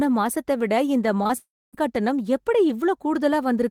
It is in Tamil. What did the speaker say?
மாசத்தை விட இந்த மாசம் மின்கட்டணம் எப்டி இவ்ளோ கூடுதலா வந்துருக்கு...